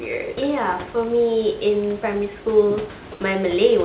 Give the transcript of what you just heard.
ya for me in primary school my Malay